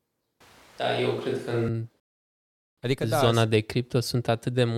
Da, eu cred că în adică, da, zona da, de cripto sunt atât de